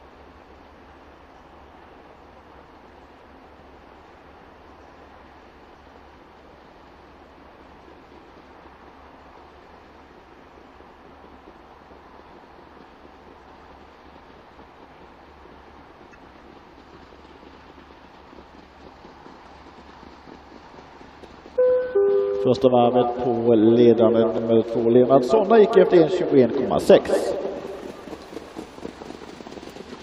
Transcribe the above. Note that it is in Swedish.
Första varvet på ledande nummer två Lennartsson gick efter 21,6.